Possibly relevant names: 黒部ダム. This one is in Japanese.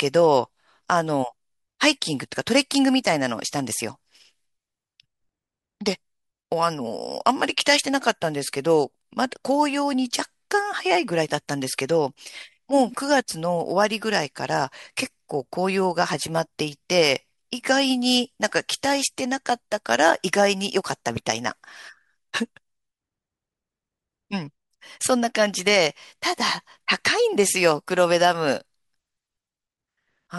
けど、あの、ハイキングとかトレッキングみたいなのをしたんですよ。で、おあの、あんまり期待してなかったんですけど、まだ紅葉に若干早いぐらいだったんですけど、もう9月の終わりぐらいから結構紅葉が始まっていて、意外になんか期待してなかったから意外に良かったみたいな。うん。そんな感じで、ただ高いんですよ、黒部ダム。あ